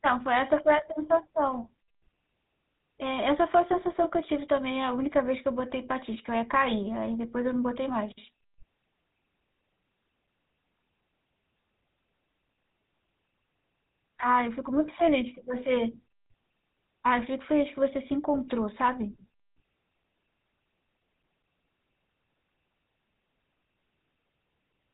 Então, foi, essa foi a sensação. É, essa foi a sensação que eu tive também, é a única vez que eu botei patins, que eu ia cair. Aí depois eu não botei mais. Ah, eu fico muito feliz que você. Ah, eu fico feliz que você se encontrou, sabe?